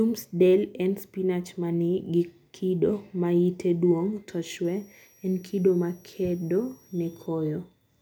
Bloomsdale en spinach ma ni gi kido ma yite duong to chwee- en kido ma kedo ne koyo.